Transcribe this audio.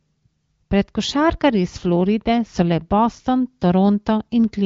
Pred košarkarji s Floride so le Boston, Toronto in